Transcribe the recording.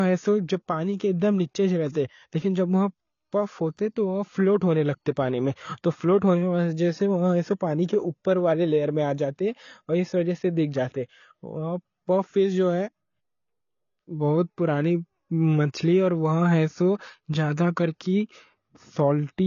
ایسے جو پانی کے ایک دم نیچے رہتے لیکن جب وہاں پوف ہوتے تو وہاں فلوٹ ہونے لگتے پانی میں تو فلوٹ ہونے والے جیسے وہاں ایسے پانی کے اوپر والے لیئر میں آجاتے اور اس وجہ سے دیکھ جاتے وہاں پوفر فِش جو ہے بہت پرانی مچھلی اور وہاں ایسے زیادہ کر کی سالٹی